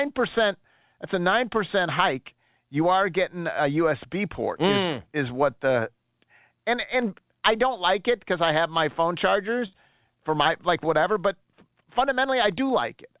percent. That's a nine percent hike. You are getting a USB port. Mm. Is is what the and and I don't like it because I have my phone chargers for my like whatever. But fundamentally, I do like it.